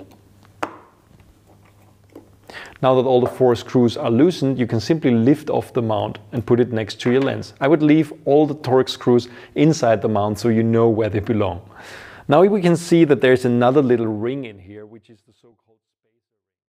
Now that all the four screws are loosened, you can simply lift off the mount and put it next to your lens. I would leave all the Torx screws inside the mount so you know where they belong. Now we can see that there's another little ring in here, which is the so-called spacer ring.